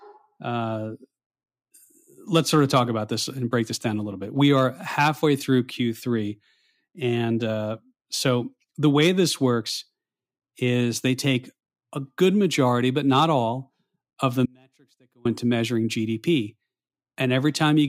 uh, let's sort of talk about this and break this down a little bit. We are halfway through Q3. And uh, so the way this works is they take a good majority, but not all, of the into measuring GDP. And every time you